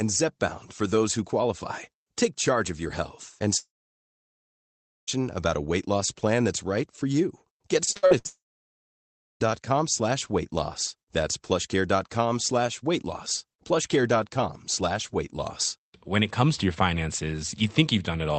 and Zepbound for those who qualify Take charge of your health and physician about a weight loss plan that's right for you. Get started plushcare.com slash weight loss. That's plushcare.com slash weight loss. Plushcare.com slash weight loss. When it comes to your finances, you think you've done it